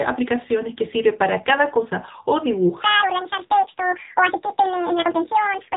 aplicaciones que sirven para cada cosa, o dibujar, o organizar texto, o asistirte en, eh, en la comprensión, o